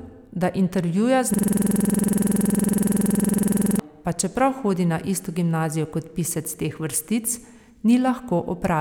da intervjuja z pa čeprav hodi na isto gimnazijo kot pisec teh vrstic, ni lahko